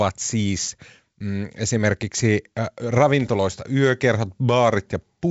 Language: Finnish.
siis mm, esimerkiksi ä, äh, ravintoloista yökerhot, baarit ja